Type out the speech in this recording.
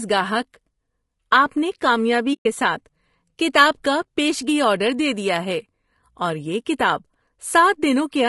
گاہک! آپ نے کامیابی ساتھ کتاب کا پیشگی آرڈر دے دیا ہے اور یہ کتاب سات دنوں کے